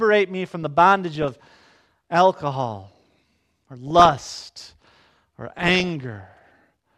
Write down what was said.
liberate me from the bondage of? alcohol or lust or anger